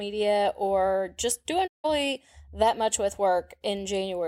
media or just doing really that much with work in January,